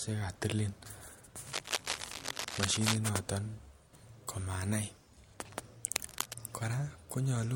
machinit noto komanai kora konyolu